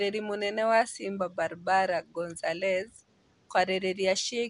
mũnene wa Simba Barbara Gonzalez kwarĩrĩria ciĩgiĩ